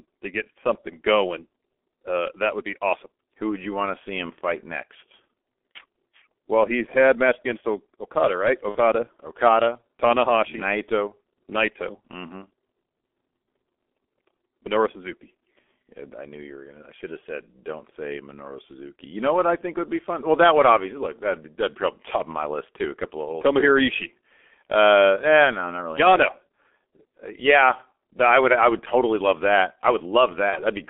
to get something going. Uh, that would be awesome. Who would you want to see him fight next? Well, he's had match against o- Okada, right? Okada, Okada, Tanahashi, Naito, Naito, mm-hmm. Minoru Suzuki. I knew you were gonna. I should have said, "Don't say Minoru Suzuki." You know what I think would be fun? Well, that would obviously look that'd be, that'd be probably top of my list too. A couple of old Tomohiro Ishii. Uh, eh, no, not really. Yano. Uh, yeah, I would I would totally love that. I would love that. That'd be